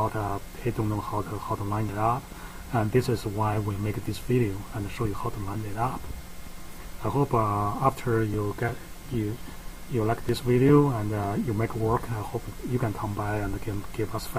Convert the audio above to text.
uh, he don't know how to how to line it up and this is why we make this video and show you how to line it up I hope after you get you you like this video and uh, you make work, I hope you can come by and give, give us 5